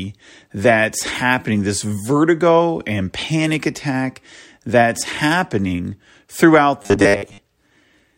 that's happening, this vertigo and panic attack that's happening throughout the day.